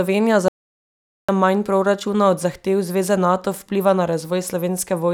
Slovenija za manj proračuna od zahtev zveze Nato, vpliva na razvoj Slovenske